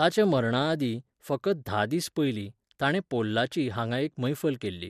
ताच्या मरणाआदीं, फकत धा दीस पयलीं, ताणें पोल्लाची हांगां एक मैफल केल्ली.